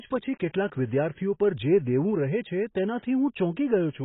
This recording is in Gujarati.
પછી કેટલાક વિદ્યાર્થીઓ પર જે દેવું રહે છે તેનાથી હું ચોંકી ગયો છું.